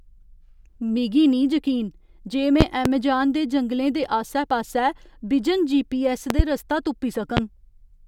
मिगी निं जकीन जे में ऐमजान दे जंगलै दे आस्सै पास्सै बिजन जीपीऐस्स दे रस्ता तुप्पी सकङ।